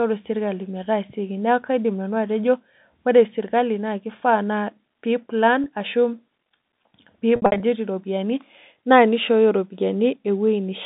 serkali metaasieki neeku kaidim nanu atejo oree serikali naa keifaa pei plan arashu pei budget iropiyiani naa neishoyoo iroiyani ewei neishaa